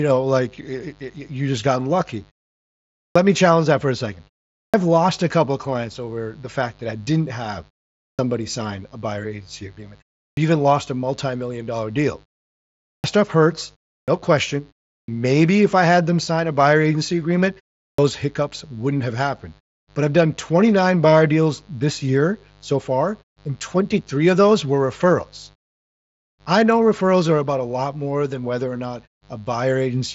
know, like it, it, you just gotten lucky. Let me challenge that for a second. I've lost a couple of clients over the fact that I didn't have somebody sign a buyer agency agreement. I've even lost a multi million dollar deal. stuff hurts, no question. And maybe if I had them sign a buyer agency agreement, those hiccups wouldn't have happened. But I've done 29 buyer deals this year so far, and 23 of those were referrals. I know referrals are about a lot more than whether or not a buyer agency